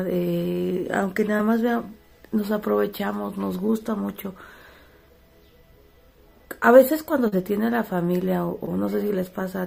eh, aunque nada más vea, nos aprovechamos, nos gusta mucho. A veces cuando se tiene la familia, o, o no sé si les pasa,